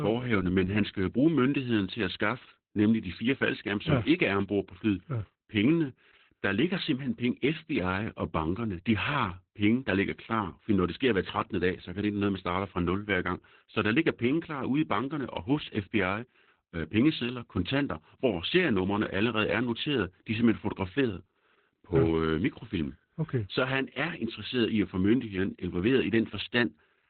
forhævne, men han skal jo bruge myndigheden til at skaffe, nemlig de fire faldskærme, som ja. ikke er ombord på flyet, ja. pengene. Der ligger simpelthen penge. FBI og bankerne, de har penge, der ligger klar. For når det sker hver 13. dag, så kan det ikke noget, man starter fra nul hver gang. Så der ligger penge klar ude i bankerne og hos FBI, øh, pengesedler, kontanter, hvor serienummerne allerede er noteret. De er simpelthen fotograferet på ja. øh, mikrofilm. Okay. Så han er interesseret i at få myndigheden involveret i den forstand,